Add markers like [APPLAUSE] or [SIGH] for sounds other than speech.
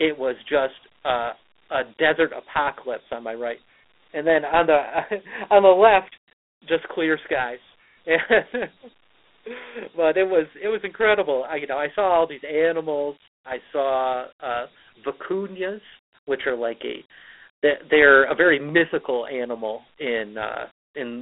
it was just uh, a desert apocalypse on my right. And then on the [LAUGHS] on the left, just clear skies. [LAUGHS] And [LAUGHS] But it was it was incredible. I, you know, I saw all these animals. I saw uh vicuñas, which are like a that they're a very mythical animal in uh in